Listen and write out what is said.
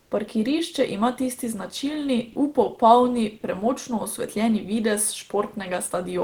Parkirišče ima tisti značilni, upov polni, premočno osvetljeni videz športnega stadiona.